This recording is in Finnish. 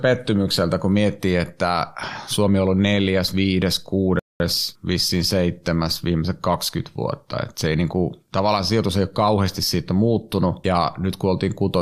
pettymykseltä, kun miettii, että Suomi on ollut neljäs, viides, kuudes, vissiin seitsemäs viimeiset 20 vuotta. Et se ei niinku, tavallaan sijoitus ei ole kauheasti siitä muuttunut. Ja nyt kun oltiin